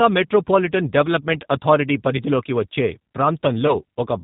metropolitan development authority పరిధిలోకి వచ్చే ప్రాంతంలో ఒక